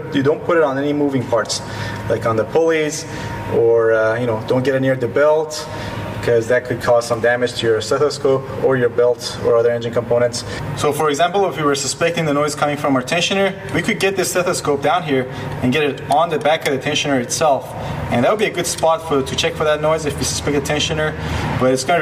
it you don't put it on any moving parts, like on the pulleys, or uh, you know don't get it near the belt because that could cause some damage to your stethoscope or your belt or other engine components. So for example, if we were suspecting the noise coming from our tensioner, we could get this stethoscope down here and get it on the back of the tensioner itself and that would be a good spot for, to check for that noise if you suspect a tensioner, but it's gonna